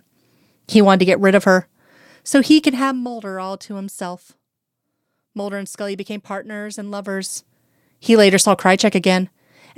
He wanted to get rid of her so he could have Mulder all to himself. Mulder and Scully became partners and lovers. He later saw Krychek again